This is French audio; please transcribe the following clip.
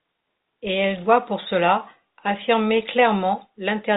Et elle doit pour cela affirmer clairement l’interdiction